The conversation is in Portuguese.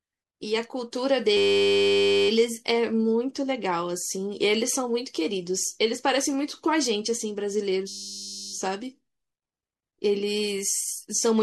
e a cultura deles é muito legal, assim. E eles são muito queridos. Eles parecem muito com a gente, assim, brasileiro, sabe? Eles são